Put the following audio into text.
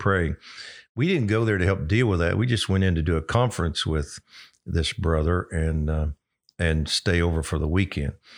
praying we didn't go there to help deal with that. We just went in to do a conference with this brother and uh, and stay over for the weekend.